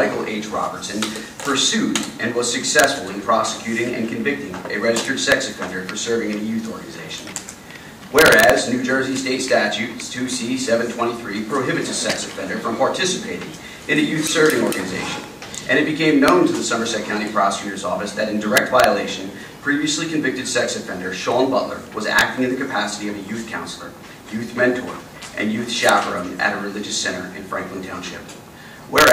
Michael H. Robertson, pursued and was successful in prosecuting and convicting a registered sex offender for serving in a youth organization. Whereas New Jersey State Statute 2C723 prohibits a sex offender from participating in a youth serving organization and it became known to the Somerset County Prosecutor's Office that in direct violation, previously convicted sex offender Sean Butler was acting in the capacity of a youth counselor, youth mentor, and youth chaperone at a religious center in Franklin Township.